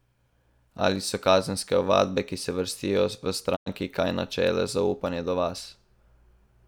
Ali so kazenske ovadbe, ki se vrstijo, v stranki kaj načele zaupanje do vas?